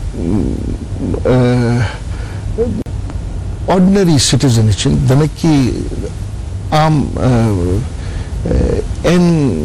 ordinary citizen için demek ki am en,